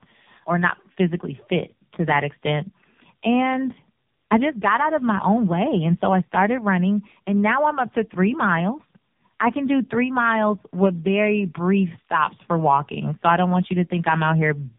or not physically fit to that extent. And I just got out of my own way. And so I started running, and now I'm up to three miles. I can do three miles with very brief stops for walking. So I don't want you to think I'm out here